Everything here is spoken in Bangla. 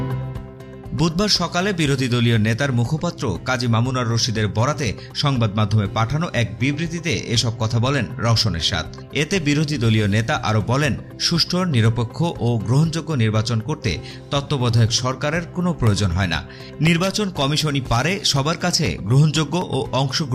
বুধবার সকালে বিরোধী দলীয় নেতার মুখপাত্র কাজী মামুনার রশিদের বরাতে সংবাদ মাধ্যমে পাঠানো এক বিবৃতিতে এসব কথা বলেন রওশন এরশাদ এতে বিরোধী দলীয় নেতা আরও বলেন সুষ্ঠু নিরপেক্ষ ও গ্রহণযোগ্য নির্বাচন করতে তত্ত্বাবধায়ক সরকারের কোনো প্রয়োজন হয় না নির্বাচন কমিশনই পারে সবার কাছে গ্রহণযোগ্য ও